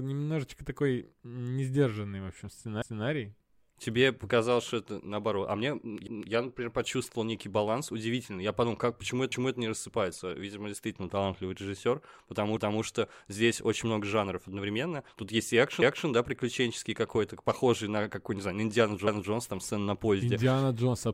немножечко такой несдержанный, в общем, сценарий тебе показалось, что это наоборот. А мне, я, например, почувствовал некий баланс, удивительно. Я подумал, как, почему это не рассыпается? Видимо, действительно талантливый режиссер, потому что здесь очень много жанров одновременно. Тут есть и экшен, да, приключенческий какой-то, похожий на какой, не знаю, на Индиана Джонс, там, сцена на поезде. Индиана Джонс,